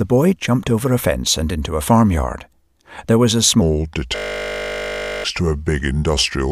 The boy jumped over a fence and into a farmyard. There was a small detached next to a big industrial